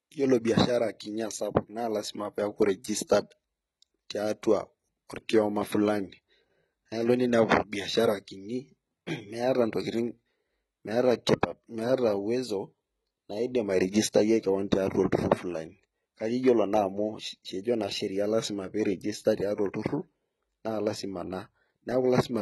iyiolo biashara kinyi ashu esapuk naa ilasima pee eku rigistad tiatua okiyoma naa kelo ninepu biashara kiti meeta uwezo, naidim arigitayie olturur kake iyiolo naa ajo kejo sheria, naa ilasima naa neeku ilasima